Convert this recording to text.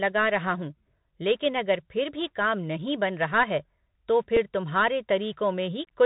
लगा रहा हूँ, लेकिन अगर फिर भी काम नहीं बन रहा है, तो फिर तुम्हारे तरीकों में ही